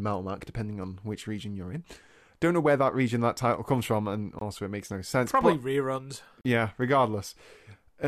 Melmac, depending on which region you're in. Don't know where that region that title comes from, and also it makes no sense. Probably but, reruns. Yeah, regardless.